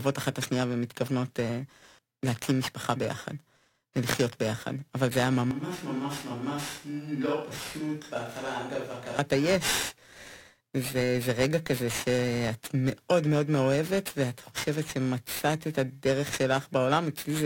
אוהבות אחת את השנייה ומתכוונות uh, להקים משפחה ביחד. ולחיות ביחד. אבל זה היה ממש ממש ממש לא פשוט בהתחלה, אגב, הכרת היש, זה, זה רגע כזה שאת מאוד מאוד מאוהבת, ואת חושבת שמצאת את הדרך שלך בעולם. אצלי זה